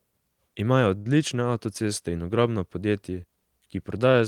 Imajo odlične avtoceste in ogromno podjetij, ki prodajajo